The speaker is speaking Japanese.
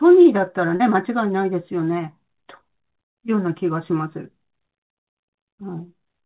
ソニーだったらね、間違いないですよね。ような気がします。はい。